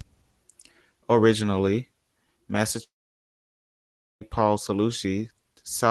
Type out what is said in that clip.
Originally, Massachusetts Paul Cellucci sought